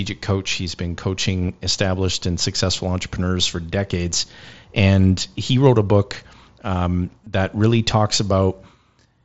Coach. He's been coaching established and successful entrepreneurs for decades. And he wrote a book um, that really talks about